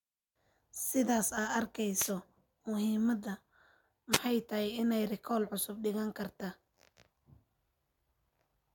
Sidhas aa arkeyso muhiimadha maxay tahy inay rikol cusub dhigankarta.